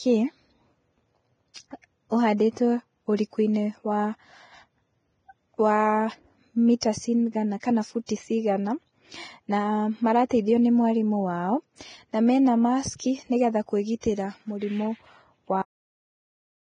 kĩ , ũhandĩtwo ũriku-inĩ wa mita cigana kana buti cigana, na marateithio nĩ mwarimũ wao , na mena maski nĩgetha kwĩgitĩra mũrimũ wa